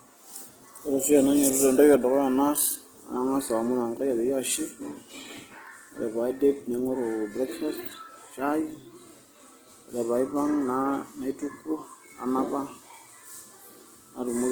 Ore oshi tenainyiototo entoki edukuya naas naa kang'as aomon enkai ajoki ashe ore pee aidip naing'oru breakfast shaai ore pee aipang naitukuo nanapa natumoki